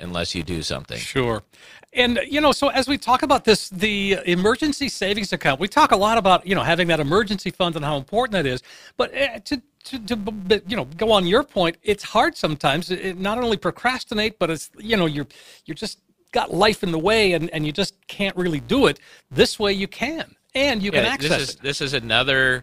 unless you do something. Sure. And you know, so as we talk about this, the emergency savings account, we talk a lot about you know having that emergency fund and how important that is. But eh, to to, to you know go on your point, it's hard sometimes. It not only procrastinate, but it's you know you're you're just got life in the way and, and you just can't really do it. This way you can, and you yeah, can access this is, it. This is another